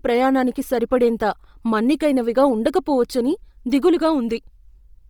ప్రయాణానికి సరిపడేంత మన్నికైనవిగా ఉండకపోవచ్చని దిగులుగా ఉంది.